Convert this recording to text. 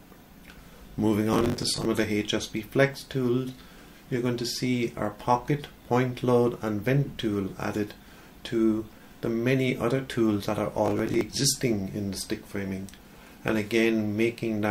Moving on into some of the HSB Flex tools, you're going to see our pocket, point load and vent tool added to the many other tools that are already existing in the stick framing and again making